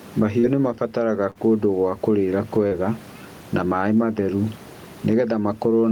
Mahiũ nĩ mabataraga kũndũ gwa kũrĩĩra kwega na maĩ matheru nĩ getha makorwo